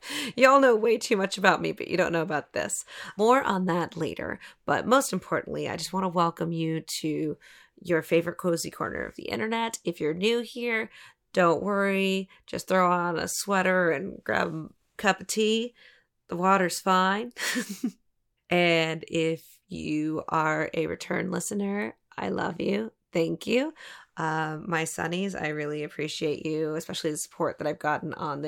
Y'all know way too much about me, but you don't know about this. More on that later. But most importantly, I just want to welcome you to your favorite cozy corner of the internet. If you're new here, don't worry. Just throw on a sweater and grab a cup of tea. The water's fine. and if you are a return listener, I love you thank you. Uh, my sunnies, I really appreciate you, especially the support that I've gotten on the